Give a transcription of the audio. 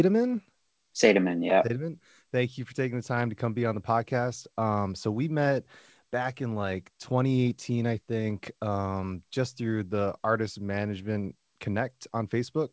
Sadaman? Sadaman, yeah. Sadaman, thank you for taking the time to come be on the podcast. Um, so we met back in like 2018, I think, um, just through the Artist Management Connect on Facebook.